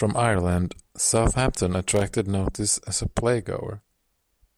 from Ireland, Southampton attracted notice as a playgoer.